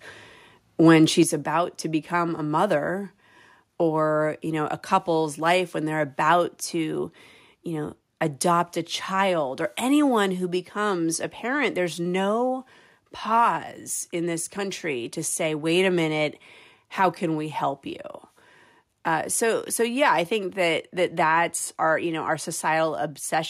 when she's about to become a mother or you know a couple's life when they're about to you know adopt a child or anyone who becomes a parent there's no pause in this country to say wait a minute how can we help you uh, so so yeah i think that that that's our you know our societal obsession